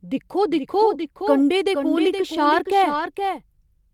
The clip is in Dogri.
दिक्खो दिक्खो! कंढे दे कोल इक शार्क ऐ!